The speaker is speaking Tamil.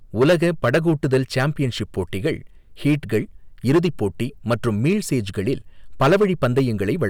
உலக படகோட்டுதல் சாம்பியன்ஷிப் போட்டிகள் ஹீட்கள், இறுதிப் போட்டி மற்றும் மீள்சேஜ்களில் பலவழிப் பந்தயங்களை